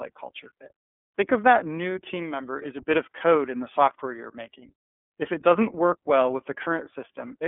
like culture fit. Think of that new team member as a bit of code in the software you're making. If it doesn't work well with the current system, it